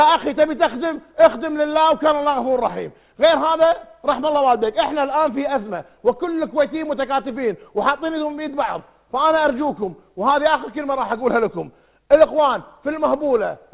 اخي تبي تخدم اخدم لله وكان الله غفور رحيم غير هذا رحم الله والديك احنا الان في ازمه وكل الكويتيين متكاتفين وحاطين يدهم بيد بعض فانا ارجوكم وهذه اخر كلمه راح اقولها لكم الاخوان في المهبوله